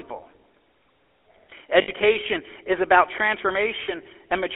people. Education is about transformation and